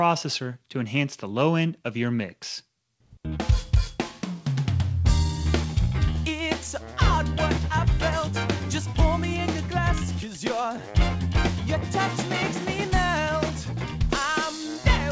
processor to enhance the low end of your mix. Felt, just pour me in glass, cause you're,